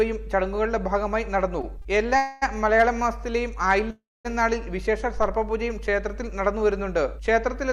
ചടങ്ങുകളുടെ ഭാഗമായി നടന്നു എല്ലാ മലയാളം മാസത്തിലെയും ആയില്യം നാളിൽ വിശേഷ സർപ്പപൂജയും ക്ഷേത്രത്തിൽ നടന്നു വരുന്നുണ്ട്